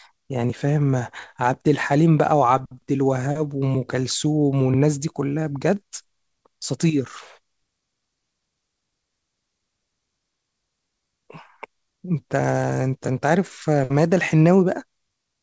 يعني فاهم عبد الحليم بقى وعبد الوهاب وام كلثوم والناس دي كلها بجد اساطير انت انت انت عارف مادة الحناوي بقى